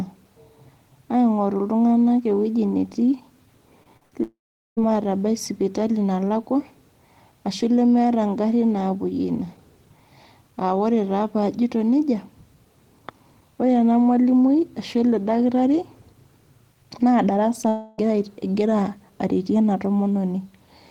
aingorru iltunganak ewueji netii, aatabai sipitali nalakua, ashu lemeeta inkarrin naapoyie inie, aa wore taa paajito nejia, wore enamalimui ashu ele dakitari, naa darasa ekira aretie ena tomononi.